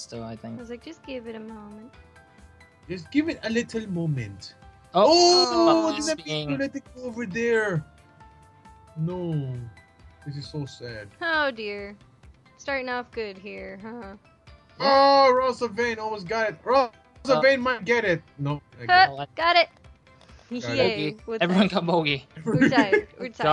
still, I think. I was like, just give it a moment. Just give it a little moment. Oh, oh, oh the go over there. No. This is so sad. Oh dear. Starting off good here, huh? Oh, Rosa Vane almost got it. Rosa uh, Vane might get it. No. got it. Yay. Everyone got bogey. We're tired. We're